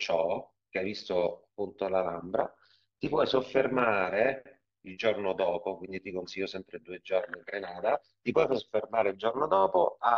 ciò, che hai visto appunto l'Alhambra, ti puoi soffermare il giorno dopo, quindi ti consiglio sempre due giorni in Grenada, ti puoi soffermare il giorno dopo